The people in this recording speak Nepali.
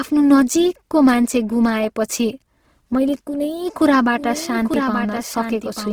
आफ्नो नजिकको मान्छे गुमाएपछि मैले कुनै कुराबाट शान्ति पाउन सकेको छुइनँ।